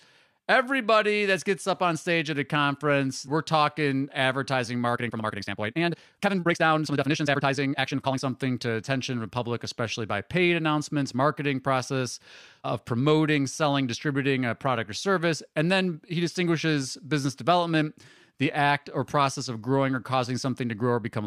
Everybody that gets up on stage at a conference, we're talking advertising marketing from a marketing standpoint. And Kevin breaks down some of the definitions, advertising, action of calling something to attention of the public, especially by paid announcements, marketing process of promoting, selling, distributing a product or service. And then he distinguishes business development, the act or process of growing or causing something to grow or become